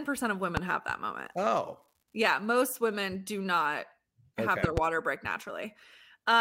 10% of women have that moment. Oh. Yeah, most women do not have their water break naturally.